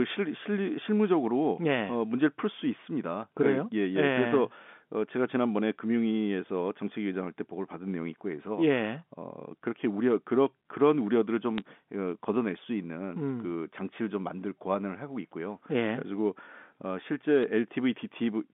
실, 실, 실무적으로 예. 어, 문제를 풀 수 있습니다. 그래요? 예, 예, 예. 그래서 어, 제가 지난번에 금융위에서 정책위원장 할 때 보고를 받은 내용이 있고 해서 예. 어, 그렇게 우려, 그러, 그런 우려들을 좀 어, 걷어낼 수 있는 음. 그 장치를 좀 만들 고안을 하고 있고요. 예. 그래가지고 어, 실제 LTV, DTV,